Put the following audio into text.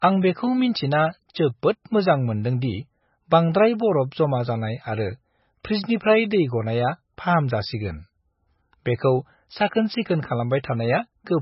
आं बेखौ मिन्थिना जोबोद मोजां मोनदों दि बांद्राय बरफ जमा जानाय आरो फ्रिजनिफ्राय दै गनाया फाहामजासिगोन- बेखौ साखोन-सिखोन खालामबाय थानाया